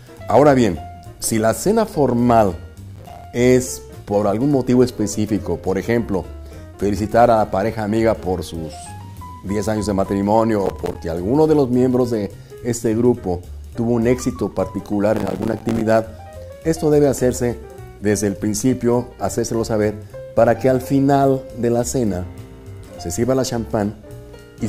Ahora bien, si la cena formal es por algún motivo específico, por ejemplo, felicitar a la pareja amiga por sus 10 años de matrimonio o porque alguno de los miembros de este grupo tuvo un éxito particular en alguna actividad, esto debe hacerse desde el principio, hacérselo saber, para que al final de la cena se sirva la champán y